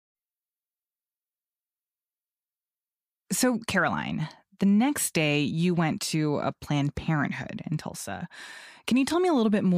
So, Caroline, the next day you went to a Planned Parenthood in Tulsa. Can you tell me a little bit more